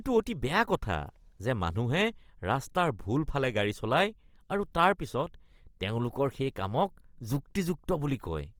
এইটো অতি বেয়া কথা যে মানুহে ৰাস্তাৰ ভুল ফালে গাড়ী চলায় আৰু তাৰ পিছত তেওঁলোকৰ সেই কামক যুক্তিযুক্ত বুলি কয়।